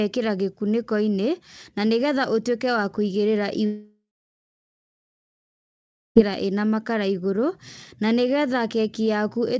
ũkamekĩra gĩkunĩkoinĩ, na nĩgetha ũtuĩke wa kũigĩrĩra igũrũ, ĩna makara igũrũ, na nĩgetha keki yaku